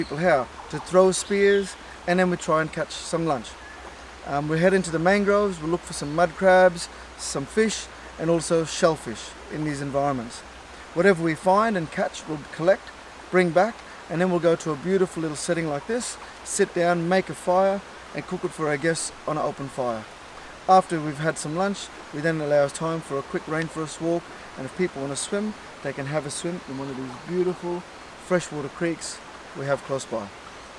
people how to throw spears and then we try and catch some lunch. Um, we head into the mangroves, we look for some mud crabs, some fish and also shellfish in these environments. Whatever we find and catch, we'll collect, bring back, and then we'll go to a beautiful little setting like this, sit down, make a fire, and cook it for our guests on an open fire. After we've had some lunch, we then allow time for a quick rainforest walk, and if people want to swim, they can have a swim in one of these beautiful freshwater creeks we have close by.